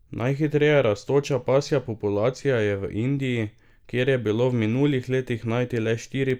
Najhitreje rastoča pasja populacija je v Indiji, kjer je bilo v minulih letih najti le štiri